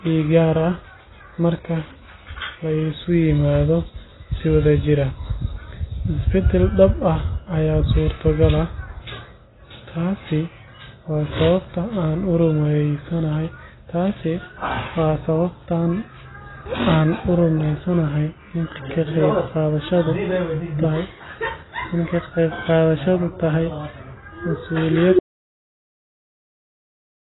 igaar aah marki la isk imado si wadajir aah. isbadal daab aya surta gala. taaswaa sababta aan urumeysanahy kaqeyb qadhashadu thy masuuliyada